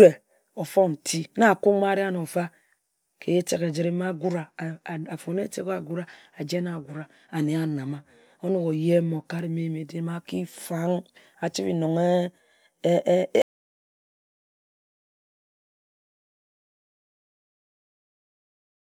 ofon nti na akuk ma ari-ano-fa ka etek ejire ma agura nfa. A-fon etek a-gura, ajenn e a-gura a-nama Onok oye ma okare ma eyim-a-dim, a ki fang achibe nong eee